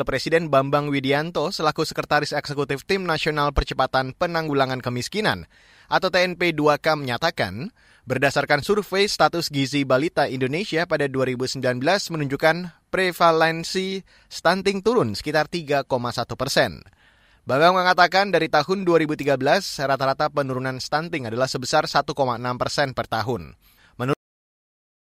Presiden Bambang Widianto selaku Sekretaris Eksekutif Tim Nasional Percepatan Penanggulangan Kemiskinan atau TNP 2K menyatakan, Berdasarkan survei status gizi balita Indonesia pada 2019 menunjukkan prevalensi stunting turun sekitar 3,1 persen. Bambang mengatakan dari tahun 2013 rata-rata penurunan stunting adalah sebesar 1,6 persen per tahun. Menurutnya,